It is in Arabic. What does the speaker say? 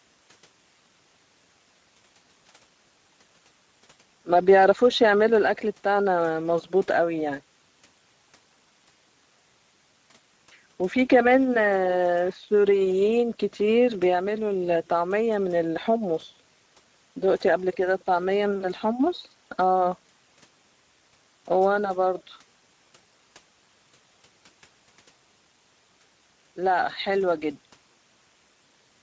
ما بيعرفوش يعملوا الاكل بتاعنا مظبوط قوي يعني وفي كمان آه، سوريين كتير بيعملوا الطعمية من الحمص دقتي قبل كده الطعمية من الحمص اه وانا برضو لا حلوة جدا